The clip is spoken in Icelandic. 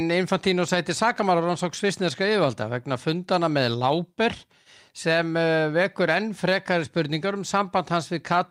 Infantino sæti sakamálar rannsók svisneska yfirvalda vegna fundana með láper sem eh, vekur enn frekari spurningar um samband hans við